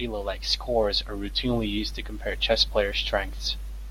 Elo-like scores are routinely used to compare chess player strengths.